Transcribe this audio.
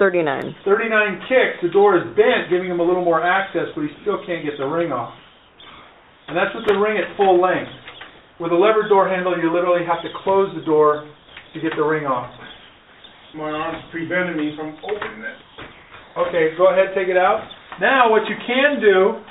39. 39 kicks. The door is bent, giving him a little more access, but he still can't get the ring off. And that's with the ring at full length. With a levered door handle, you literally have to close the door to get the ring off. My arm's preventing me from opening it. Okay, go ahead, take it out. Now, what you can do